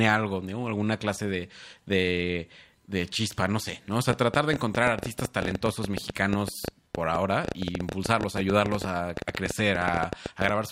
algo, ¿no? Alguna clase de, de de chispa, no sé, ¿no? O sea, tratar de encontrar artistas talentosos mexicanos por ahora y impulsarlos, ayudarlos a, crecer, a, grabar su